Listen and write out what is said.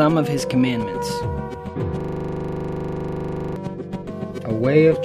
sum of his commandments. A way of